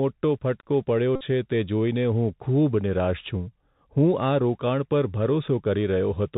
મોટો ફટકો પડ્યો છે તે જોઈને હું ખૂબ નિરાશ છું. હું આ રોકાણ પર ભરોસો કરી રહ્યો હતો.